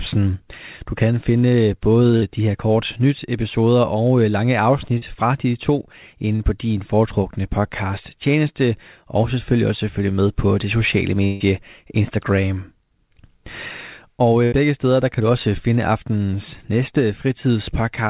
Jacobsen. Du kan finde øh, både de her kort nyt episoder og øh, lange afsnit fra de to inde på din foretrukne podcast tjeneste, og selvfølgelig også følge med på det sociale medie Instagram. Og øh, begge steder, der kan du også finde aftenens næste fritidspodcast.